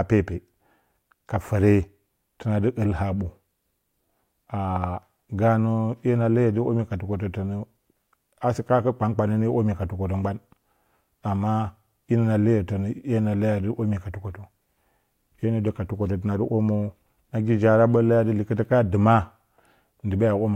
peepe, ka fəre tana dɨ ɨl haa, a ɓwo gaa nə 'ye na lee yo adɨ, tənə dɨ womə ka tɨkwotə, a st-kaakə kpan kpanə nee dɨ womiyi ka tɨkwotə mgban amma iye na leeyo tənə 'ye na lea adɨ təna dɨ womə ika tɨkwotə, iye nədə ka tɨkwotə tənə dɨ womə, nagi jaara ɓə lea dipus likɨtə ka dɨma ndɨ baa amma womə